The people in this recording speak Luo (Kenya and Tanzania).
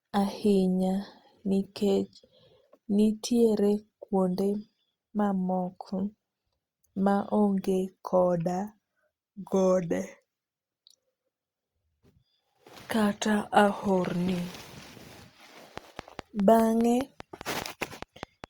ahinya nikech nitiere kuonde mamoko ma onge koda gode kata ahorni. Bang'e